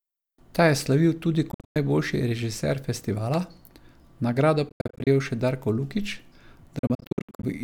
Ta je slavil tudi kot najboljši režiser festivala, nagrado pa je prejel še Darko Lukić, dramaturg v